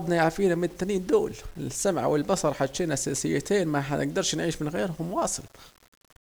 ربنا يعافينا من الاتنين دول، السمع والبصر حاجتين اساسيتين محنجدرش نعيش من غيرهم واصل